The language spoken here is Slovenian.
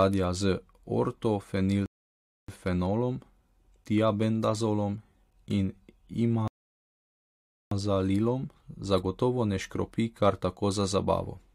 sadja z ortofenilfenolom, tiabendazolom in imazalilom zagotovo ne škropi kar tako za zabavo.